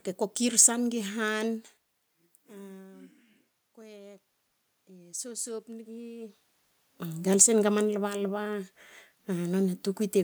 rke. ko kirsa ngi han. Akue sosop ngi. galsi enga man lbalba. A noni a man tkui te